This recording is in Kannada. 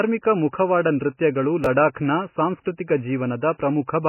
ಧಾರ್ಮಿಕ ಮುಖವಾಡ ನೃತ್ಯಗಳು ಲಡಾಖ್ನ ಸಾಂಸ್ಕೃತಿಕ ಜೀವನದ ಪ್ರಮುಖ